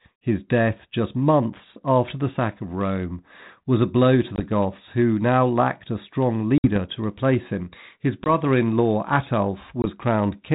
his death just months after the sack of Rome was a blow to the Goths, who now lacked a strong leader to replace him. His brother in law, Atulf, was crowned